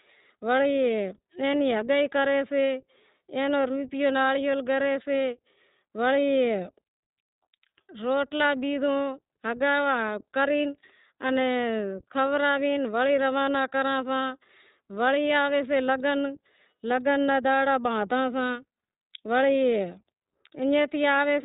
وڑے اینی ہگائی کری سے اینو روپیو ناڑیل کرے سے وڑی روٹلا بیزو ہگاوی کری انیں کھورائی وری روانا کراں سان وڑی آوی سے لگن لگن را دہاڑا باندہاں ساں وڑی ایئں تھی آوے